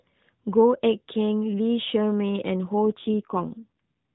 Goh Eck Kheng Lee Shermay and Ho Chee Kong